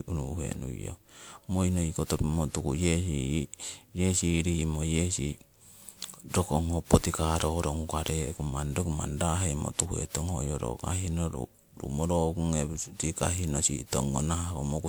nuhe niuyong moi noi kotp pimmo tuku yesi rimo yesin rokong ho poti kaarorong hukare'ku roki manni raa'heimo tuhetong hoiyo ro kahihnno tingii rumo rookunnee tii kahihnno sinutongkong nahahko